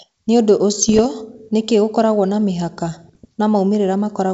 Nĩ ũndũ ũcio nĩkĩ kũrĩ na mĩhaka na moimĩrĩro makoragwo